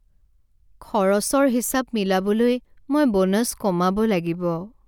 খৰচৰ হিচাপ মিলাবলৈ মই বোনাছ কমাব লাগিব।